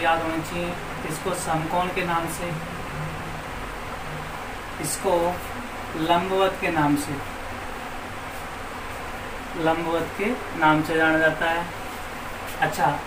याद होने चाहिए इसको समकोण के नाम से इसको लंबवत के नाम से लंबवत के नाम से जाना जाता है अच्छा